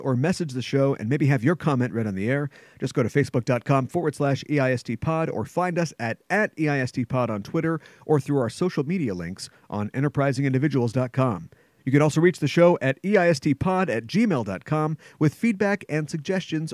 or message the show and maybe have your comment read on the air. Just go to facebook.com forward slash EIST pod or find us at, at EIST pod on Twitter or through our social media links on enterprisingindividuals.com. You can also reach the show at eistpod at gmail.com with feedback and suggestions